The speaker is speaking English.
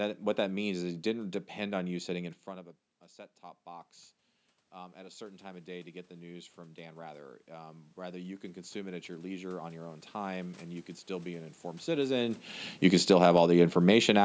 that what that means is it didn't depend on you sitting in front of a, a set top box um, at a certain time of day to get the news from Dan Rather. Um, rather, you can consume it at your leisure on your own time, and you could still be an informed citizen. You could still have all the information